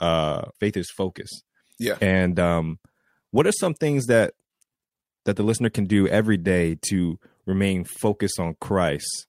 uh faith is focus. Yeah. And um what are some things that that the listener can do every day to remain focused on Christ,